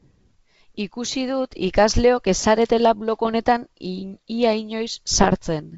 Ikusi dut ikasleok ez zaretela blog honetan ia inoiz sartzen.